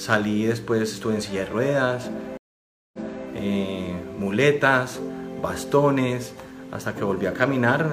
salí después, estuve en silla de ruedas, eh, muletas, bastones, hasta que volví a caminar.